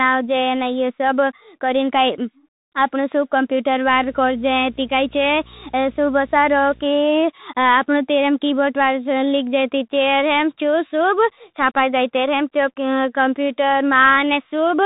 बनाओ। जे ने ये सब करने काई आपनो सुब कॉंप्यूटर वार कर। जे ती काई चे सुब बसा रोखी आपनो तेरें कीबोट वार लिख जे ती चेरें चू सुब चापाई जाए। तेरें कॉंप्यूटर मा ने सुब